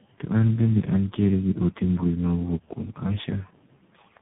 To an bende an tiere gi ote mbui ma owuok kuom Asha?